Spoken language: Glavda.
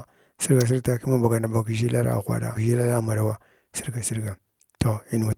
sirga sirga takiya ma ɓagana ɓag kʒhikna ghraɗa ʒhilara marawa sirga sirga toh, in wa